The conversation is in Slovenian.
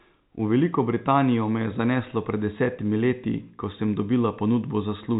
V Veliko Britanijo me je zaneslo pred desetimi leti, ko sem dobila ponudbo za